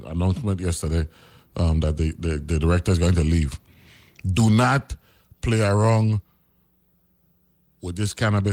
announcement yesterday um, that the, the, the director is going to leave. Do not play around with this cannabis,